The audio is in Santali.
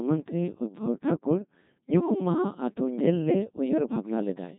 ᱥᱤᱨᱟᱹᱢᱚᱱᱛᱨᱤ ᱩᱫᱵᱷᱚᱵ ᱴᱷᱟᱠᱩᱨ ᱧᱩᱦᱩᱢ ᱢᱟᱦᱟ ᱟᱹᱛᱩ ᱧᱮᱞ ᱞᱮ ᱩᱭᱦᱟᱹᱨ ᱵᱷᱟᱵᱱᱟ ᱞᱮᱫᱟᱭ᱾